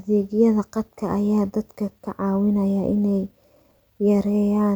Adeegyada khadka ayaa dadka ka caawinaya inay yareeyaan